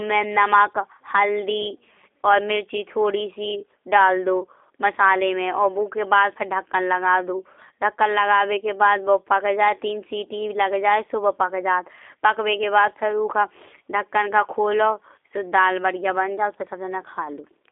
ओमे नमक हल्दी और मिर्ची थोड़ी सी डाल दो। मसाले में और ओकर बाद ढक्कन लगा दो। ढक्कन लगाबे के बाद वो पक जाए तीन सीटी लग जाए सो बा पक जात। पकबे के बाद फिर ओकर ढक्कन का खोलो सो दार बढ़िया बन जात फिर सब जाने खा लो।